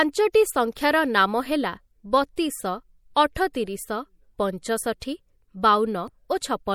ପାଞ୍ଚଟି ସଂଖ୍ୟାର ନାମ ହେଲା ବତିଶ, ଅଠତିରିଶ, ପଞ୍ଚଷଠି, ବାଉନ ଓ ଛପନ